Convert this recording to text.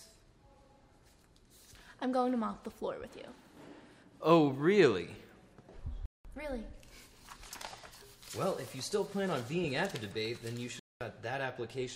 I'm going to mop the floor with you. Oh, really? Really? Well, if you still plan on being at the debate, then you should got that application